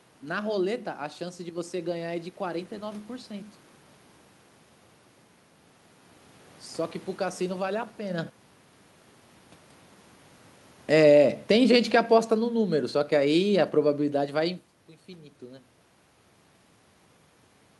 Na roleta, a chance de você ganhar é de 49%. Só que pro cassino vale a pena. É, tem gente que aposta no número, só que aí a probabilidade vai pro infinito, né?